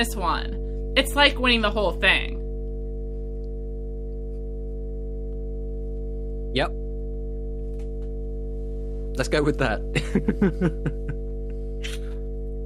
this one, it's like winning the whole thing. Yep. Let's go with that.